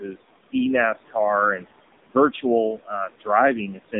is eNASCAR and virtual uh, driving,